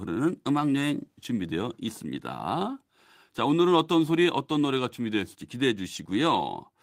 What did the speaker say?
흐르는 음악여행 준비되어 있습니다. 자, 오늘은 어떤 소리, 어떤 노래가 준비되어 있을지 기대해 주시고요.